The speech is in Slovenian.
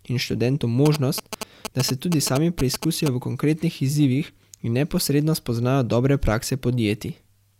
in študentom možnost, da se tudi sami preizkusijo v konkretnih izzivih in neposredno spoznajo dobre prakse podjetij.